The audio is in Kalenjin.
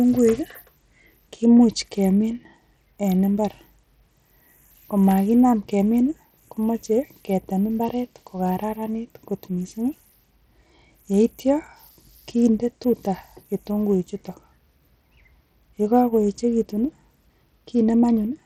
Kitunguik kimuch kemin en imbaar, komakinaam kemin komoche ketem imbaret kokararanit kit missing. Yeityoo kindee tutaa kitunguichutok, yekakoyechekutun kineem anyun